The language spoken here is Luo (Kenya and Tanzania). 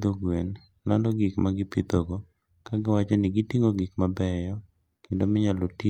gwen lando gik ma gipidhogo ka giwacho ni giting'o gik mabeyo kendo minyalo